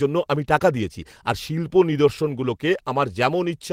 জন্য আমি টাকা দিয়েছি, আর শিল্প নিদর্শনগুলোকে আমার যেমন ইচ্ছা